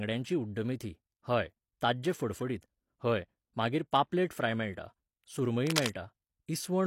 बांगड्यांची उड्डमेथी, हय, ताज्जे फडफडीत, हय, मागीर पापलेट फ्राय मेळटा, सुरमई मेळटा, इस्वण